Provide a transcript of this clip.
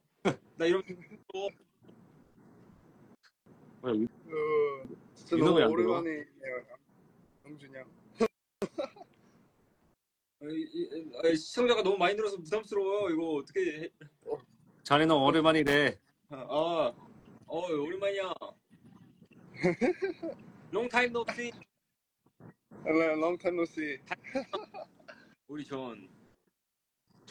나 이런 거. 아, 그 진짜 너무 오랜만에 영준이 아, 시청자가 너무 많이 늘어서 부담스러워 이거 어떻게 해? 자네는 오랜만이래. 아, 아. 어, 오랜만이야. Long time no see. Hello, long time no see. 우리 전.